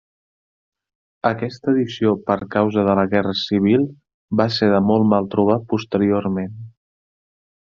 Aquesta edició per causa de la guerra civil va ser de molt mal trobar posteriorment.